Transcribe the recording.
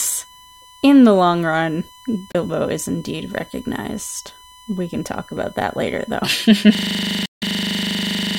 in the long run, Bilbo is indeed recognized. We can talk about that later, though. also,